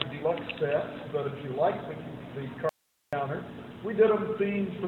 the deluxe set, but if you like the the counter. We did them themes for